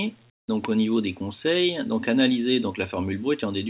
donc au niveau des conseils, donc analyser donc la formule brute et en déduire